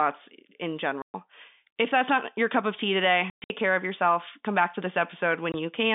thoughts in general. If that's not your cup of tea today, take care of yourself. Come back to this episode when you can.